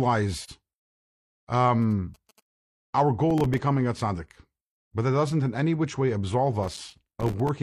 actualize um, our goal of becoming a tzaddik, but that doesn't in any which way absolve us of working